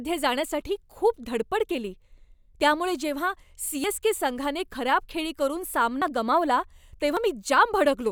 जाण्यासाठी खूप धडपड केली, त्यामुळे जेव्हा सी.एस.के. संघाने खराब खेळी करून सामना गमावला तेव्हा मी जाम भडकलो.